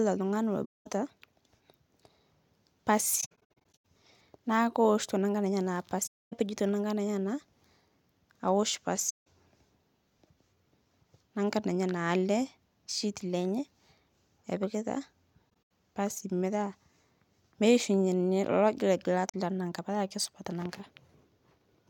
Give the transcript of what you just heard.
ltung'ani loibung'ita pasii naaku kooshito nankan enyana pasii kepejito nankan enyana awosh pasii nankan enyanaa alee shit lenye epikitaa pasii petaa meishunye leloo gilgilat lenanka petaa keisupat nanka.